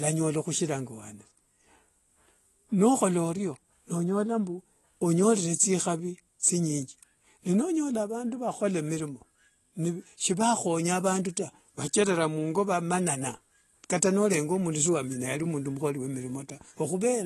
kwalanyola khushira ngawanire. Nokholorio nonyola mbu onyore thikhavi thinyingi. Nenyola vandu vakhola milimo shivahonya vandu ta vachere mungo vamanana. Kata nolenga mundu shuamina yalimuholi wemirimo ta okhuvera